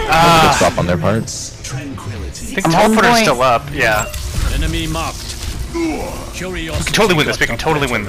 Uh, that was a good ah. stop on their parts. I think I'm teleporter's still up, yeah. Enemy we can totally win this. We can totally win